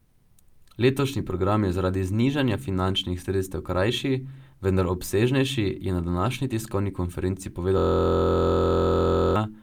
Letošnji program je zaradi znižanja finančnih sredstev krajši, vendar obsežnejši, je na današnji tiskovni konferenci povedal